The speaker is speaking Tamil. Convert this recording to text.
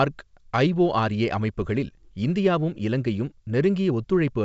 சார்க், ஐஓஆர்ஏ அமைப்புகளில், இந்தியாவும், இலங்கையும் நெருங்கிய ஒத்துழைப்பு